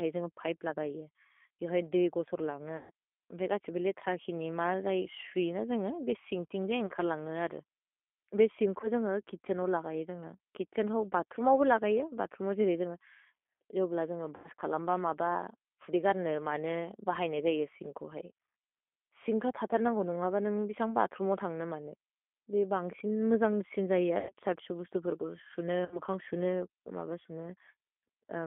जहै जेन्ग पैप् लगै य। योहै देय् गोसुर् लन्ग, बेक त्क्सुबेले थ्रकिनि म जै सुइन जेन्ग, बे सिन् तिन्ग् जै एन्ग्कर् लन्ग हर, बे सिन् कौ जेन्ग कित्छेन् हो लगै जेन्ग, कित्छेन् हो, बतुर्म हो लगै य, बतुर्म जिने जेन्ग, योग्ल जेन्ग ब्रस् कलम्ब, मब, फुदिगर्नो मने, बहैन जै ये सिन् कौ है। सिन् क ततर्न गुनुन्गब, नेन्ग् बिसन्ग् बतुर्म थन्गन मने, देय् बन्ग् सिन् मुजन्ग् सिन् जै यरे, त्क्सर्पिशोबु स्तुपुर्गो सुन, मुखन्ग् सुन, कुमब सुन,